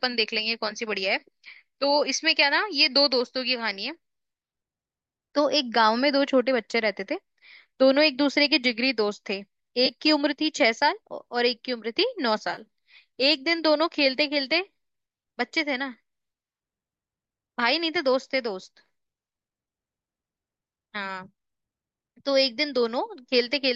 अपन देख लेंगे कौन सी बढ़िया है तो इसमें क्या ना ये दो दोस्तों की कहानी है तो एक गांव में दो छोटे बच्चे रहते थे दोनों एक दूसरे के जिगरी दोस्त थे एक की उम्र थी छह साल औ- और एक की उम्र थी नौ साल एक दिन दोनों खेलते खेलते बच्चे थे ना भाई नहीं थे दोस्त थे दोस्त हाँ तो एक दिन दोनों खेलते खेलते